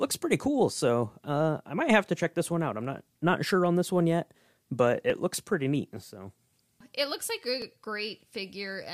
looks pretty cool, so uh, I might have to check this one out. I'm not not sure on this one yet, but it looks pretty neat. So it looks like a great figure,